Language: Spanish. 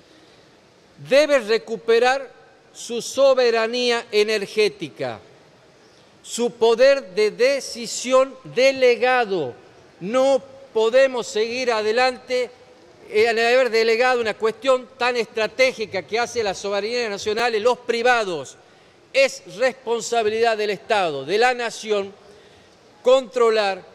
debe recuperar su soberanía energética su poder de decisión delegado. No podemos seguir adelante eh, al haber delegado una cuestión tan estratégica que hace la soberanía nacional y los privados. Es responsabilidad del Estado, de la nación, controlar,